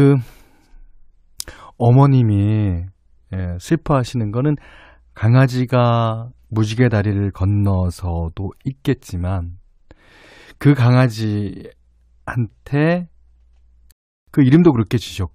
그 어머님이 예, 슬퍼하시는 거는 강아지가 무지개 다리를 건너서도 있겠지만 그 강아지한테 그 이름도 그렇게 지셨고